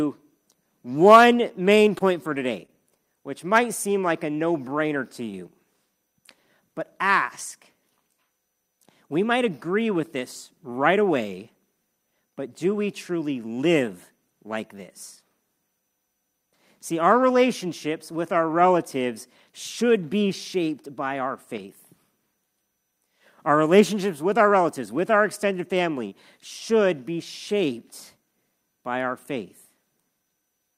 one main point for today, which might seem like a no brainer to you. But ask. We might agree with this right away, but do we truly live like this. See, our relationships with our relatives should be shaped by our faith. Our relationships with our relatives, with our extended family, should be shaped by our faith.